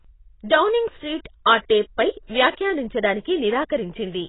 Downing Street ఆ టేప్పై వ్యాఖ్యానించడానికి నిరాకరించింది.